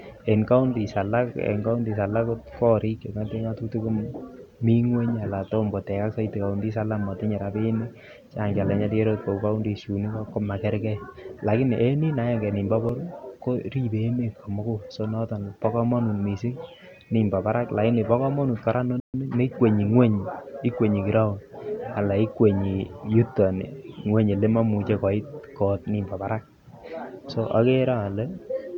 en counties alak ko korik chekingoten ngotutik komii ngweny alaan kotom kotekak soiti counties alak motinye rabinik yaani ikere okot kouu counties chuun ikoo komakerke lakini en niin aenge nimbo koribe emet komukul konoton bokomonut mising nimbo barak lakini bo komonut kora nii ikwenyi ngweny ikwenyi ground alaan ikwenyi yuton ngweny elemomuche koit koot nimbo barak, so okere olee